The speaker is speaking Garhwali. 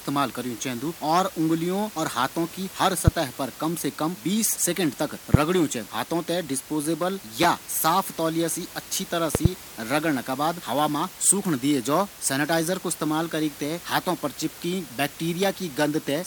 इस्तेमाल करयूँ चैन्दू और उँगलियों और हाथों की हर सतह पर कम से कम बीस सेकंड तक रगडियूँ चैन्दू। हाथों थें डिसपोजियेबल या साफ तौलिया से अच्छे से रगड़ना का बाद हवा मा सूखण दिए जौ। सेनेटाईजर कू इस्तेमाल करीक थें हाथों पर चिपकी बैकटी रिया की गंध थें